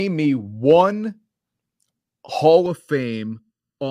me one Hall of Fame